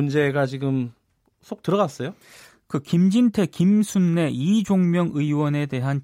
문제가 지금 속 들어갔어요? 그 김진태, 김순례, 이종명 의원에 대한